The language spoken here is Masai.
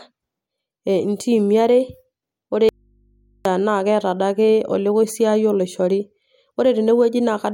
e ntimi are, ore naaa keata Ade ake olokoisiayo loishori. Ore teinewueji naa